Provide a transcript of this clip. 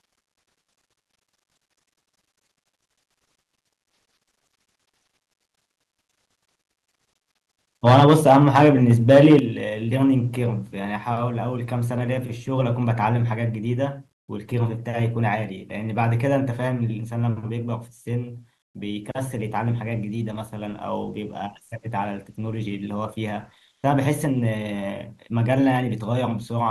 هو انا بص اهم حاجه بالنسبه لي الليرنينج كيرف يعني احاول اول كام سنه ليا في الشغل اكون بتعلم حاجات جديده والكيرف بتاعي يكون عالي لان بعد كده انت فاهم الانسان لما بيكبر في السن بيكسل يتعلم حاجات جديده مثلا او بيبقى ثابت على التكنولوجي اللي هو فيها بس انا بحس ان آه، مجالنا يعني بيتغير بسرعه